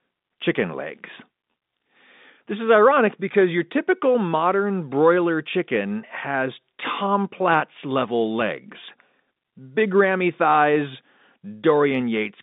chicken legs. This is ironic because your typical modern broiler chicken has Tom Platz level legs, big rammy thighs, Dorian Yates